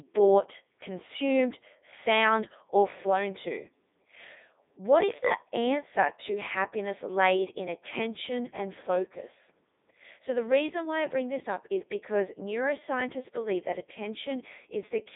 bought, consumed, found, or flown to. What if the answer to happiness laid in attention and focus? So, the reason why I bring this up is because neuroscientists believe that attention is the